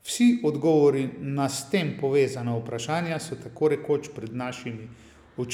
Vsi odgovori na s tem povezana vprašanja so takorekoč pred našimi